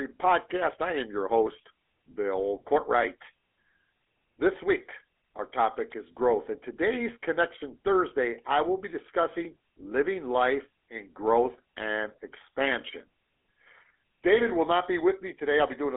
Podcast. I am your host, Bill Cortright. This week, our topic is growth, and today's Connection Thursday, I will be discussing living life in growth and expansion. David will not be with me today. I'll be doing